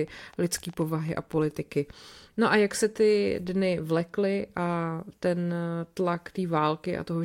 lidské povahy a politiky. No a jak se ty dny vlekly a ten tlak té války a toho